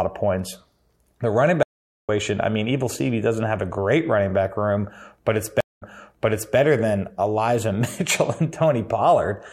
of points. The running back situation, I mean, Evil Stevie doesn't have a great running back room, but it's better than Elijah Mitchell and Tony Pollard.